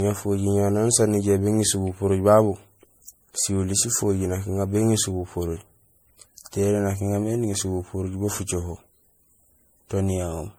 ñafojiir ña nanusaan béŋésul bupuruj babu, siwuli sifijiir naj iŋaar béŋésul bupuruj. Injé yo nak iŋa béŋésul bupuruj bu fucoho to niyaŋoom.